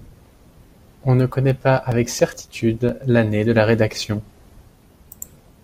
On ne connaît pas avec certitude l'année de la rédaction.